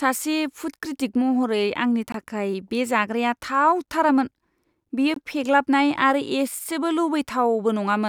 सासे food critic महरै आंनि थाखाय, बे जाग्राया थावथारामोन! बेयो फेग्लाबनाय आरो इसेबो लुबैथावबो नङामोन!